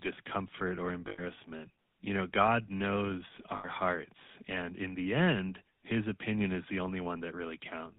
discomfort or embarrassment. You know, God knows our hearts. And in the end, his opinion is the only one that really counts.